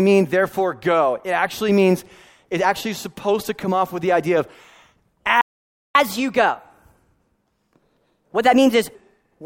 mean therefore go. It actually means, it actually is supposed to come off with the idea of as you go. What that means is